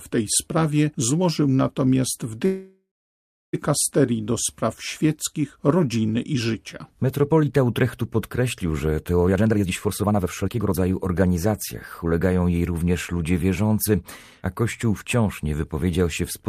w tej sprawie złożył natomiast w dykasterii do spraw świeckich, rodziny i życia. Metropolita Utrechtu podkreślił, że teoria gender jest dziś forsowana we wszelkiego rodzaju organizacjach. Ulegają jej również ludzie wierzący, a Kościół wciąż nie wypowiedział się w